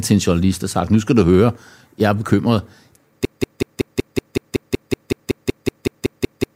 til en journalist og sagt, nu skal du høre, jeg er bekymret.